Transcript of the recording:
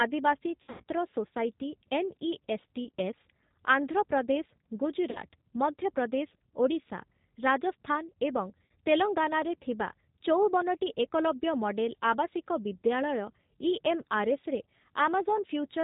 ଆଦିବାସୀ ଛାତ୍ର society NESTS. , Andhra Pradesh, Gujarat, Madhya Pradesh, Odisha, Rajasthan ଏବଂ ତେଲଙ୍ଗାନାରେ ଥିବା ଚଉବନଟି ଏକଲବ୍ୟ ମଡେଲ ଆବାସିକ ବିଦ୍ୟାଳୟ ଇ.ଏମ୍‌.ଆର୍‌.ଏସ୍‌. ରେ 'ଆମାଜନ ଫ୍ୟୁଚର